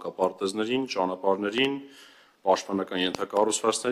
մանկապարտեզներին, ճանապարհներին, պաշտպանական ենթակառուցվածքներին,